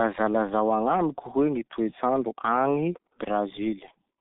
lazalazao agnamiko hoe gny toetsandro agny Brazily?